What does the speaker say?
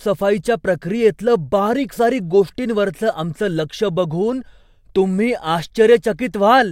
साफसफाईच्या प्रक्रियेतलं बारीकसारीक गोष्टींवरचं आमचं लक्ष बघून तुम्ही आश्चर्यचकित व्हाल.